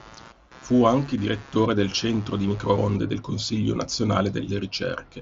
Fu anche direttore del Centro di Microonde del Consiglio Nazionale delle Ricerche.